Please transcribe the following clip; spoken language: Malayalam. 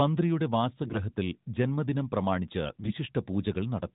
തന്ത്രിയുടെ വാസഗൃഹത്തിൽ ജന്മദിനം പ്രമാണിച്ച് വിശിഷ്ട പൂജകൾ നടത്തി